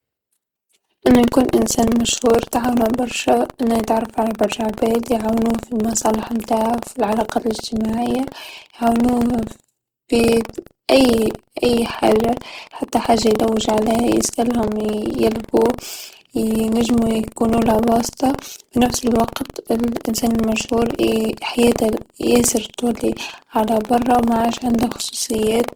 أنو يكون إنسان مشهور تعاون برشا أنو يتعرف على برشا عباد يعاونوه في مصالح أنتاعو، في العلاقات الإجتماعيه, يعاونوه في أي أي حاجه حتى حاجه يلوج عليها يسألهم يلقوه، ينجمو يكونوله واسطه، في نفس الوقت الإنسان المشهور يحياته تولي ياسر على برا و معادش عنده خصوصيات